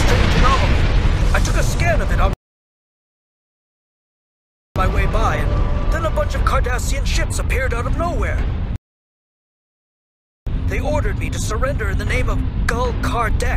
bunch of Cardassian ships appeared out of nowhere. They ordered me to surrender in the name of Gul Kardec